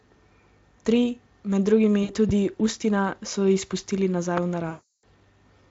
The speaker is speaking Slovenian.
Tri, med drugim tudi Ustina, so izpustili nazaj v naravo.